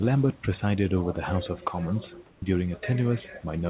Lambert presided over the House of Commons during a tenuous minority